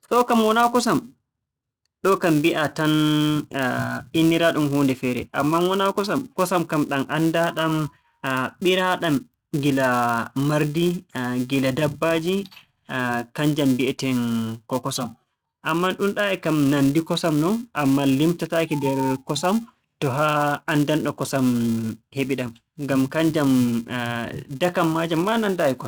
Ɗo'o kam wonaa kosam. Ɗo'o kam mbi'a tan inniraaɗum huunde feere. Ammaa wonaa Kosam kam. Kosam kam ɗam anndaaɗam, ɓiraaɗam gila marndi, gila dabbaaji, kannjam mbi'eten kosam. Ammaa ɗumɗaa'e kam nanndi kosam non, ammaa limtataake nder kosam, so haa anndanɗo kosam heɓi-ɗam. Ngam kannjam dakam maajam maa nanndaayi